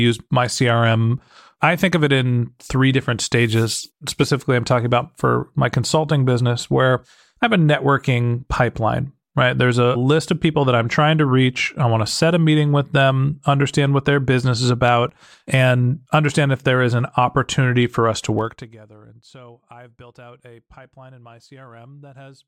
use my CRM I think of it in three different stages. Specifically, I'm talking about for my consulting business where I have a networking pipeline, right? There's a list of people that I'm trying to reach. I want to set a meeting with them, understand what their business is about, and understand if there is an opportunity for us to work together. And so I've built out a pipeline in my CRM that has